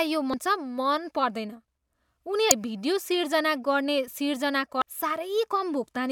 यो मञ्च मन पर्दैन। उनीहरूले भिडियो सिर्जना गर्ने सिर्जनाकर्ताहरूलाई साह्रै कम भुक्तानी